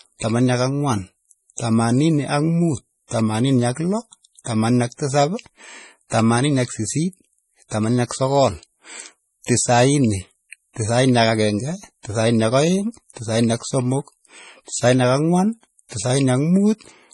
tamanini ak ang'wan, tamanini ak muut, tamanini ak loo, tamanini ak tisap, tamanini ak sisiit, tamanini ak sogol, tisaini, tisaini ak akeng'e, tisaini ak aeng'. tisaini ak somok, tisaini ak ang'wan, tisaini ak muut,